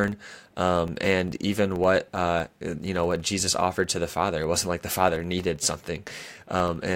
um, and even what uh, you know what Jesus offered to the Father. It wasn't like the Father needed something, um, and